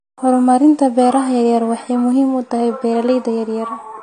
Horumarinta beeraha yaryar waxay muhiim u tahay beeralayda yaryar.